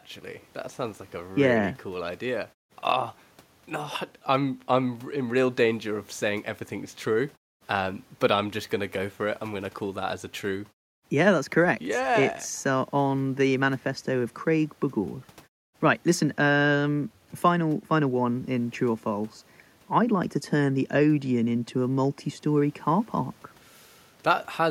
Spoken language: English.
actually. That sounds like a really yeah. cool idea. Ah, oh, no, I'm I'm in real danger of saying everything's true, um, but I'm just gonna go for it. I'm gonna call that as a true. Yeah, that's correct. Yeah, it's uh, on the manifesto of Craig Bagore. Right, listen, um, final, final one in true or false. I'd like to turn the Odeon into a multi story car park. That has